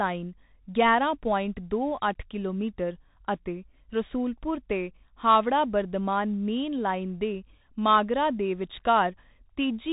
line ਗਿਆਰਾਂ point ਦੋ ਅੱਠ ਕਿਲੋਮੀਟਰ ਅਤੇ ਰਸੂਲਪੁਰ ਤੇ ਹਾਵੜਾ ਬਰਧਮਾਨ ਮੇਨ ਲਾਈਨ ਦੇ ਮਾਗਰਾ ਦੇ ਵਿਚਕਾਰ ਤੀਜੀ